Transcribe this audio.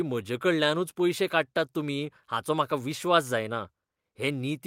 म्हजेकडल्यानूच पयशें काडटात तुमी हाचो म्हाका विश्वास जायना. हें नितीक